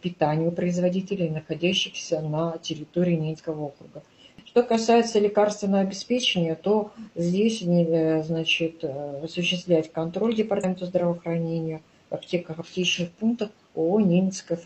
питания у производителей, находящихся на территории Ненецкого округа. Что касается лекарственного обеспечения, то здесь э, значит, э, осуществлять контроль Департамента здравоохранения в аптеках, аптечных пунктах ООО «Ненецкая